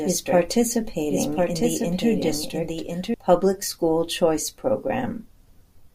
District is participating in the Interdistrict Public School Choice Program.